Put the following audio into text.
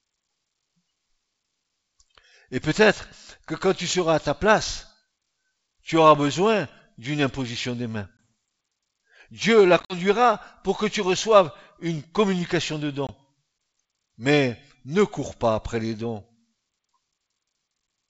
Et peut-être que quand tu seras à ta place, tu auras besoin d'une imposition des mains. Dieu la conduira pour que tu reçoives une communication de dons. Mais ne cours pas après les dons.